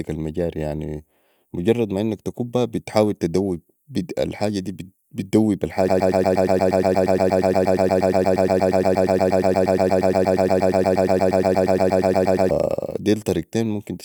المجاري يعني مجرد ما انك تكبها بتحتول تدوب الحاجة دي بدوب الحاجه ديل طرقتين ممكن